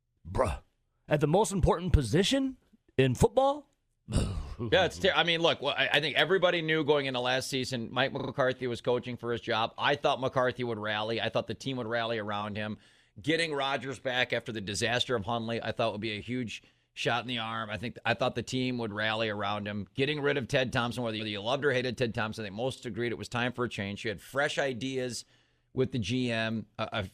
bruh, at the most important position in football? yeah, it's. Ter- I mean, look. Well, I, I think everybody knew going into last season, Mike McCarthy was coaching for his job. I thought McCarthy would rally. I thought the team would rally around him. Getting Rodgers back after the disaster of Hundley, I thought would be a huge shot in the arm. I think I thought the team would rally around him. Getting rid of Ted Thompson, whether you loved or hated Ted Thompson, they most agreed it was time for a change. You had fresh ideas with the GM, a, a